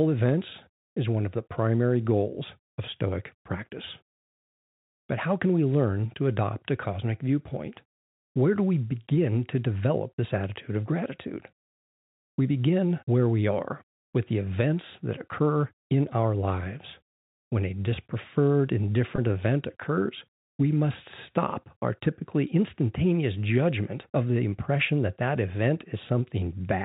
events is one of the primary goals of Stoic practice. But how can we learn to adopt a cosmic viewpoint? Where do we begin to develop this attitude of gratitude? We begin where we are, with the events that occur in our lives. When a dispreferred, indifferent event occurs, we must stop our typically instantaneous judgment of the impression that that event is something bad.